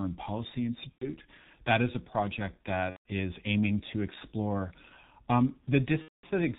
Policy Institute. That is a project that is aiming to explore um, the distance that